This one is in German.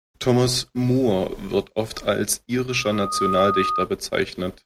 Thomas Moore wird oft als irischer Nationaldichter bezeichnet.